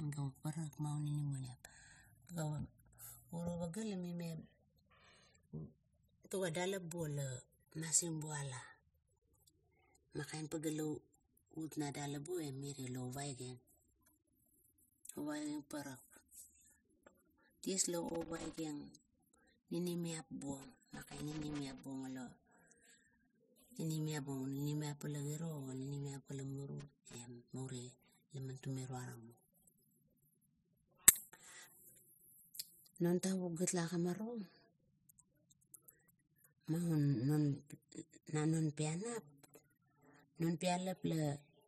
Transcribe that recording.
ga paparak maung inamanip ga uro pagea la mime masing buala. Ma kaen pagea la uut na dalap bua, iriet, la ovaik lang. La ovaik lang parak, ties la ovaik lang ninimiap buong, man kain ninimiap, ninimiap ura muru, o ninimiap ula giro, are uriet la tume tura mo. Non tavuk gat la agimarung maun non pianap, non pialap,